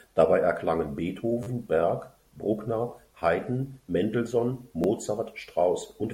Dabei erklangen Beethoven, Berg, Bruckner, Haydn, Mendelssohn, Mozart, Strauss und